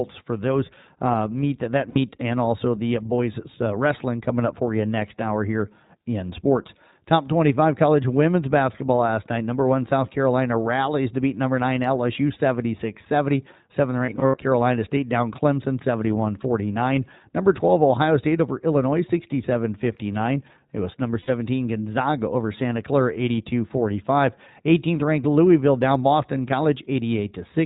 for those uh, meet that meet and also the boys uh, wrestling coming up for you next hour here in sports. Top 25 college women's basketball last night. Number one, South Carolina rallies to beat number nine, LSU 76 70. Seventh ranked North Carolina State down Clemson 71 49. Number 12, Ohio State over Illinois 67 59. It was number 17, Gonzaga over Santa Clara 82 45. 18th ranked Louisville down Boston College 88 60.